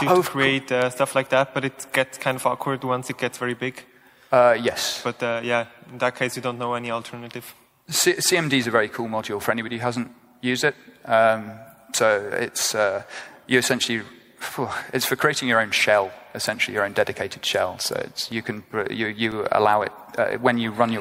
you oh, to create uh, stuff like that, but it gets kind of awkward once it gets very big. Uh, yes. But uh, yeah, in that case, you don't know any alternative. C CMD is a very cool module for anybody who hasn't used it. Um, so it's uh, you essentially it's for creating your own shell, essentially your own dedicated shell. So you can you, you allow it uh, when you run your